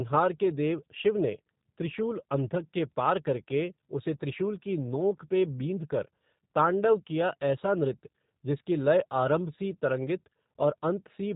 संहार के देव, शिव ने, त्रिशूल अंधक के पार करके, उसे त्रिशूल की नोंक पे, बींध कर, तांडव किया ऐसा नृत्य, जिसकी लय आरंभ सी तरंगित, और अंत सी